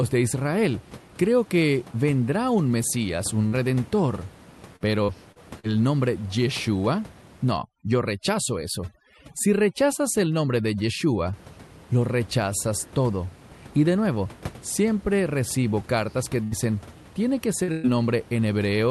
de Israel, creo que vendrá un Mesías, un Redentor. Pero el nombre Yeshua? No, yo rechazo eso. Si rechazas el nombre de Yeshua, lo rechazas todo. Y de nuevo, siempre recibo cartas que dicen, ¿tiene que ser el nombre en hebreo